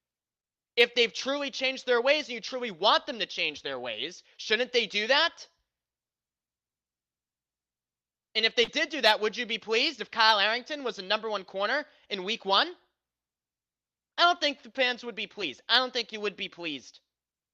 If they've truly changed their ways and you truly want them to change their ways, shouldn't they do that? And if they did do that, would you be pleased if Kyle Arrington was the number one corner in week one? I don't think the fans would be pleased. I don't think you would be pleased.